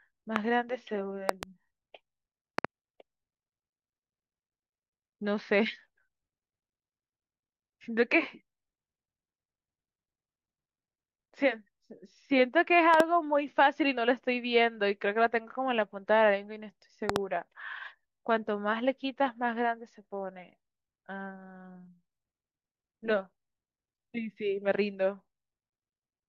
más grande se vuelve. No sé, siento que, sien- siento que es algo muy fácil y no lo estoy viendo y creo que lo tengo como en la punta de la lengua y no estoy segura. Cuanto más le quitas, más grande se pone. Ah, no, sí, sí, me rindo.